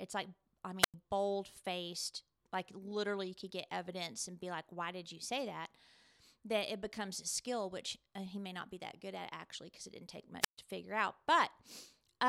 it's like, I mean, bold faced, like literally you could get evidence and be like, why did you say that? That it becomes a skill, which uh, he may not be that good at actually because it didn't take much to figure out. But,